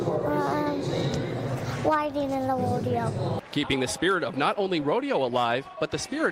riding in the rodeo. Keeping the spirit of not only rodeo alive, but the spirit